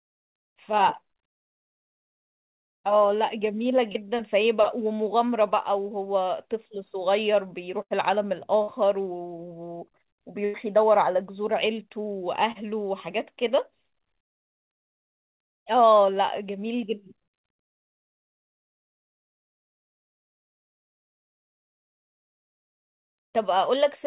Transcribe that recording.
ف اه لا جميلة جدا فايه بقى ومغامرة بقى وهو طفل صغير بيروح العالم الآخر و... وبيروح يدور على جذور عيلته وأهله وحاجات كده اه لا جميل جدا طب أقول لك سر